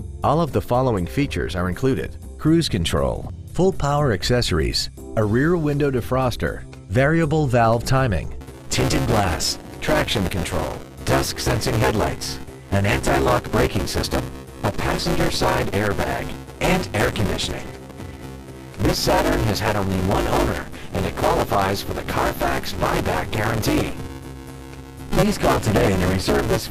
All of the following features are included. Cruise control, full power accessories, a rear window defroster, variable valve timing, tinted glass, traction control, dusk sensing headlights, an anti-lock braking system, a passenger side airbag, and air conditioning. This Saturn has had only one owner and it qualifies for the Carfax buyback guarantee. Please call today to reserve this